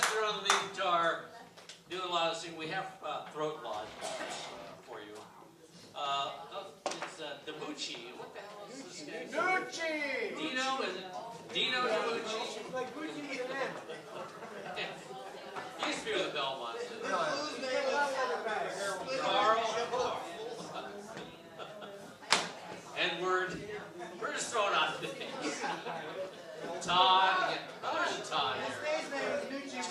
doing a lot of singing. We have uh, throat lodge uh, for you. Uh, oh, it's uh, Dabucci. What the hell is this guy? Dabucci! Dino, is it? Dino Dabucci? Like Gucci with an M. He used to be with the Belmont.